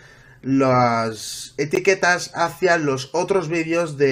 las etiquetas hacia los otros vídeos